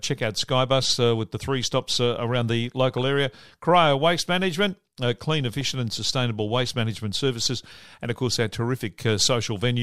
check out Skybus uh, with the three stops uh, around the local area. Cryo Waste Management. Uh, clean, efficient, and sustainable waste management services, and of course our terrific uh, social venue